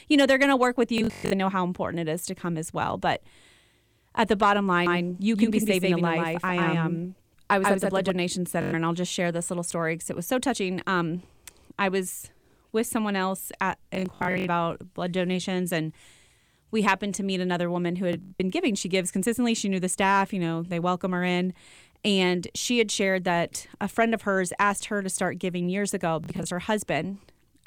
you know, they're going to work with you because they know how important it is to come as well. But at the bottom line, you can be saving a life. I, um, I was at the blood donation center, and I'll just share this little story because it was so touching. Um, I was with someone else at, inquiring about blood donations and we happened to meet another woman who had been giving. She gives consistently. She knew the staff, you know, they welcome her in. And she had shared that a friend of hers asked her to start giving years ago because her husband